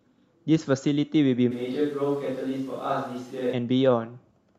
this facility will be major growth catalyst for us this year and beyond